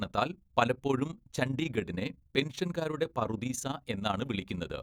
പലപ്പോഴും ചണ്ഡീഗഢിനെ പെൻഷൻകാരുടെ പറുദീസ എന്നാണ് വിളിക്കുന്നത്.